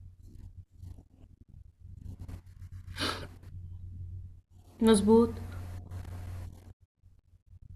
مظبوط